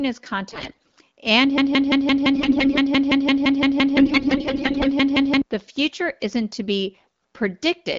and his content, and The future isn't to be predicted